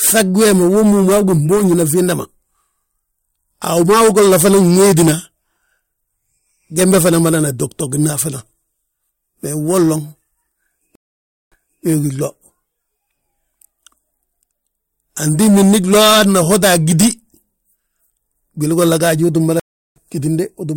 ŧag wee ma, wommu wi ma gí fboonjina fiinda ma. A wu boonji wola fana nwéetina, gembe fana madana totogna fana. Me uwod loŋ, wee gí glo, antimbi ngi glo anan woti a gíti, antimbi ndi glo ana hota agiti, gwili golla gaaj, uu tti mada gitin de uu tti